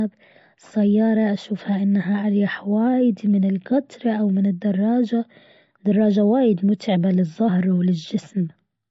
سيارة أشوفها أنها أريح وايد من القطر أو من دراجة الدراجة وايد متعبة للظهر وللجسم.